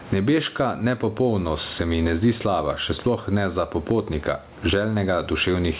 Nebeška nepopolnost se mi ne zdi slaba, še sploh ne za popotnika, željnega duševnih